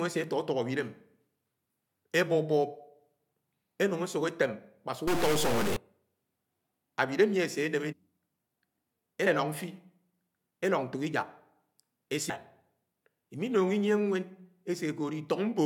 ese efuk-túk awile ebób-bób enung isúk étém m̄kpásúk ùto úsúng adé awile ami asé ném elálóng mfi, elong ntok iják esin aláñ iménuñg iñyie nwén esekood ituk